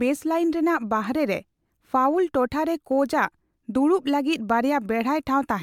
baseline ᱨᱮᱱᱟᱜ ᱵᱟᱨᱦᱮᱨᱮ ᱯᱷᱟᱭᱩᱞ ᱴᱚᱴᱷᱟᱨᱮ ᱠᱳᱪ ᱟᱜ ᱫᱩᱲᱩᱵ ᱞᱟᱹᱜᱤᱫ ᱵᱟᱨᱭᱟ ᱵᱮᱲᱦᱟᱭ ᱴᱷᱟᱸᱣ